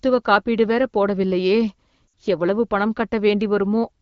காப்பீடு வேற போடவில்லையே! எவ்வளவு பணம் கட்ட வேண்டி வருமோ!